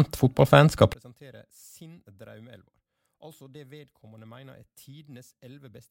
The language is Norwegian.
fotballfan skal presentere sin draumeelver. Altså det vedkommende mener er tidenes elleve beste